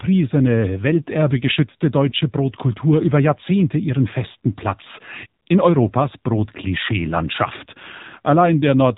vielgepriesene, welterbegeschützte deutsche Brotkultur über Jahrzehnte ihren festen Platz in Europas Brotklischeelandschaft. Allein der norddeutsche